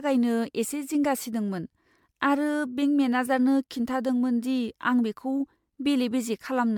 जागायनो एसे जिंगा सिदोंमोन आरो बेंक मेनेजारनो खिन्थादोंमोन दि आं बेखौ बेले बेजे खालामनो